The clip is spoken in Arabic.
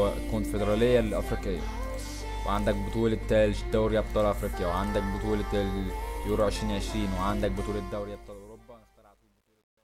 الكونفدرالية الافريقية وعندك بطولة دوري ابطال افريقيا وعندك بطولة يورو 2020 وعندك بطوله دوري ابطال اوروبا نختار على طول بطوله